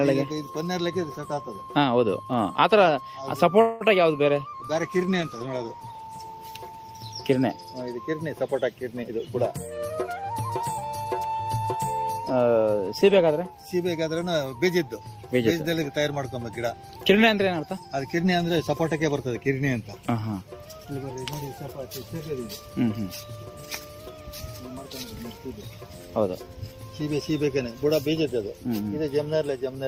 ನೆರಳಿಗೆ ಇದು- ಇದು ಪನ್ನೇರ್ಲೆಗೆ ಇದು ಸೆಟ್ ಆಗ್ತದೆ ಹಾ ಹೌದು ಹಾ ಆ ಥರ ಸಪೋಟಾಗಿ ಯಾವ್ದು ಬೇರೆ ಬೇರೆ ಕಿರ್ಣಿ ಅಂತ ನೋಡೋದು ಕಿರ್ಣೆ ಆ, ಇದು ಕಿರ್ಣಿ ಸಪೋಟ ಕಿರ್ಣಿ ಇದು ಕೂಡ ಸೀಬೇಕಾದ್ರೆ ಸೀಬೆಗಾದ್ರೂ ಬೀಜಿದ್ದು ಬೇಜದಲ್ಲಿ ತಯಾರು ಮಾಡ್ಕೊಬೇಕು ಗಿಡ ಕಿರಣಿ ಅಂದ್ರೆ ಏನರ್ಥ ಅದು ಕಿರಣಿ ಅಂದ್ರೆ ಸಪೋಟಕ್ಕೆ ಬರ್ತದೆ ಕಿರಣಿ ಅಂತ ಹೌದು ಸೀಬೆ ಸೀಬೆಕೇನೆ ಬುಡ ಬೀಜ ಅದು ಇದು ಜಮ್ನರ್ಲೆ